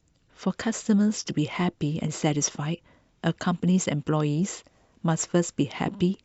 for customers to be happy and satisfied a company's employees must first be happy